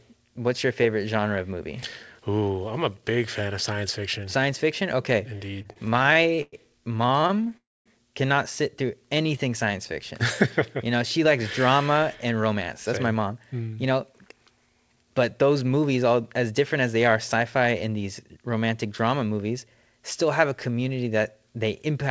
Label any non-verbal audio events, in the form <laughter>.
what's your favorite genre of movie? Ooh, I'm a big fan of science fiction. Science fiction? Okay. Indeed. My mom cannot sit through anything science fiction. <laughs> you know, she likes drama and romance. That's Same. my mom. Mm. You know, but those movies, all as different as they are, sci-fi and these romantic drama movies, still have a community that they impact